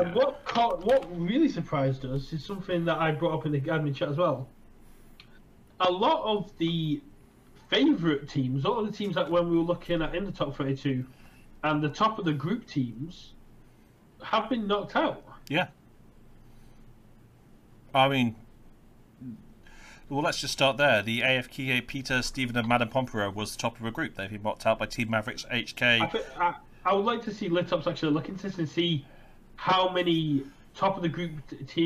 what caught, what really surprised us is something that I brought up in the admin chat as well. A lot of the favourite teams, all of the teams that when we were looking at in the top 32 and the top of the group teams have been knocked out. Yeah. I mean, well, let's just start there. The AFKA Peter, Stephen, and Madame Pompero was the top of a group. They've been knocked out by Team Mavericks, HK. I, I, would like to see Litops actually look into this and see how many top of the group